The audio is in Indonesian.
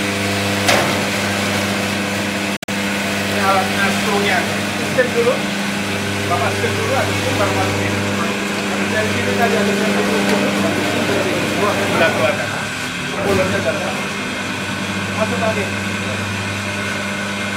cek dulu bapak dulu habis itu baru masukin habis dari sini tadi ada cek dulu dari dua masuk lagi